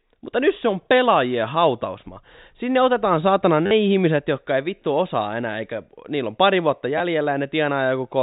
Mutta nyt se on pelaajien hautausma. Sinne otetaan saatana ne ihmiset, jotka ei vittu osaa enää, eikä niillä on pari vuotta jäljellä ja ne tienaa joku